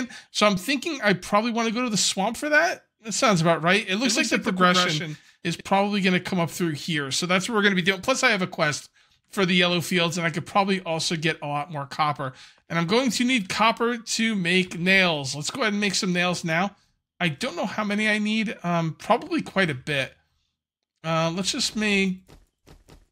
So I'm thinking I probably want to go to the swamp for that. That sounds about right. It looks like the progression is probably going to come up through here. So that's what we're going to be doing. Plus, I have a quest for the yellow fields, and I could probably also get a lot more copper. And I'm going to need copper to make nails. Let's go ahead and make some nails now. I don't know how many I need. Um, probably quite a bit. Uh, let's just make